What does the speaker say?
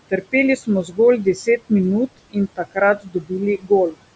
Trpeli smo zgolj deset minut in takrat dobili gol.